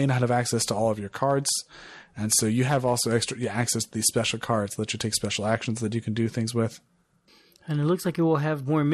not have access to all of your cards. And so you have also extra yeah, access to these special cards that you take special actions that you can do things with. And it looks like it will have more